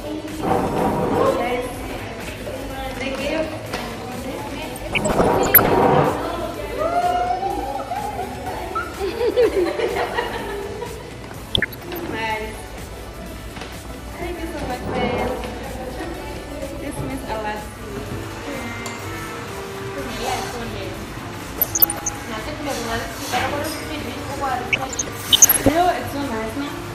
what? Fish. You know it's so nice, man?